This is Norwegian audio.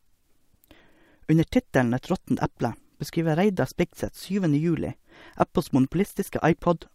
Under tittelen "Et råttent eple" beskriver Reidar Spigseth 7. juli Apples monopolistiske iPod-